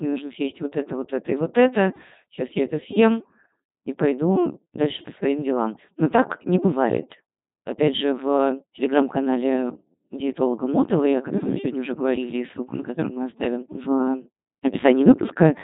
мне нужно съесть вот это, вот это и вот это. Сейчас я это съем и пойду дальше по своим делам. Но так не бывает опять же, в телеграм-канале диетолога Мотовой, о котором mm-hmm. мы сегодня уже говорили, и ссылку на которую мы оставим в описании выпуска,